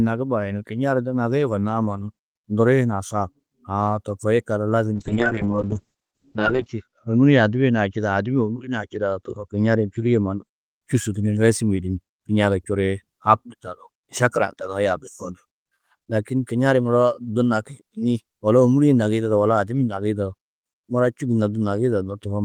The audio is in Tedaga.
nagi barayini. Kiŋari du nagi yugonnãá mannu ndurii hunã saab. Aã to koi yikallu lazim kiŋari-ĩ muro du nagi čî. Ômuri-ĩ adibi hunã ha čidaa, adimmi ômuri hunã ha čidaado tohoo, kiŋari-ĩ čurîe mannu, čûsu du ni rêsmii du ñadu čurii. mešekila ni taduú yaabi nduma du. Lakîn kiŋari muro du nagi kînniĩ, wala ômuri nagi yidado, wala adimmi nagi yidado. Mura čû gunna du nagi yidadunnó tohoo